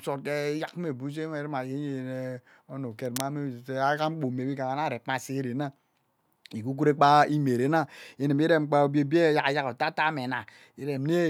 sot ke eyak, mme buõsy nwe ruma ayeni nye ono uket mmame unurem agham gba omo we arevime asee gevegha nwe ghama gwu gwuke kpa imie denegha inumi rem kpa obie bie eyak eyak otata me na nmi remr